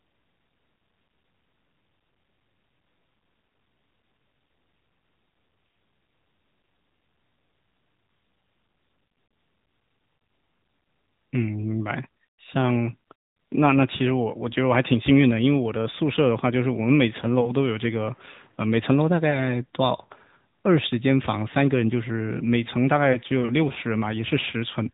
嗯，明白。像那那其实我我觉得我还挺幸运的，因为我的宿舍的话，就是我们每层楼都有这个，呃，每层楼大概多少二十间房，三个人就是每层大概只有六十人嘛，也是十层，